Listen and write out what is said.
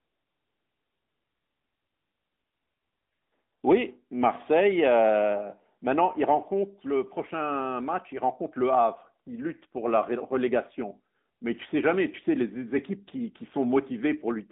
Oui, Marseille, euh, maintenant ils rencontrent le prochain match, ils rencontrent le Havre. Ils luttent pour la ré- relégation. Mais tu sais jamais, tu sais, les équipes qui, qui sont motivées pour lutter